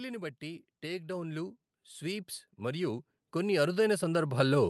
బట్టి, టేక్ డౌన్లు, స్వీప్స్ మరియు కొన్ని అరుదైన సందర్భాల్లో